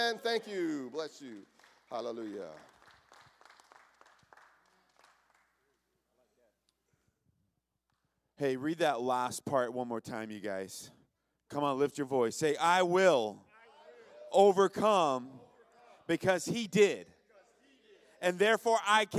Thank you. Bless you. Hallelujah. Hey, read that last part one more time, you guys. Come on, lift your voice. Say, I will, overcome because he did. And therefore I